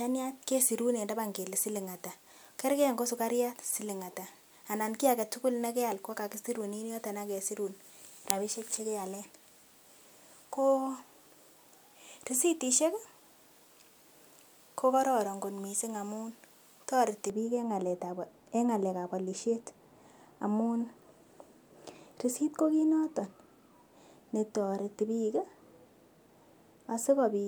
machaniat kesirun en taban kele siling ata kerke ngo sugariat siling ata anan kokiy age tugul ne keal ko kagisirun en yoton ak kesirun rabishek che kealen ko ristishek ko kororon kot mising amun toreti biik en ngalekab olisiet amun risit ko kiit noton netoreti biik asikobit